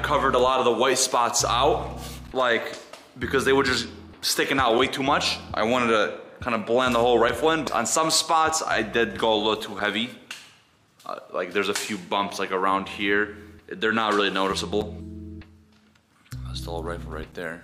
covered a lot of the white spots out, like, because they were just sticking out way too much. I wanted to kind of blend the whole rifle in. On some spots, I did go a little too heavy. Uh, like there's a few bumps like around here they're not really noticeable. That's the whole rifle right there.